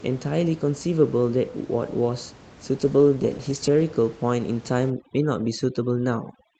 entirely conceivable that what was suitable that historical point in time may not be suitable now